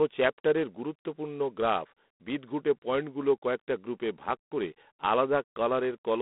চ্যাপ্টারের গুরুত্বপূর্ণ গ্রাফ, বিদঘুটে পয়েন্টগুলো কয়েকটা গ্রুপে ভাগ করে আলাদা কালারের কলম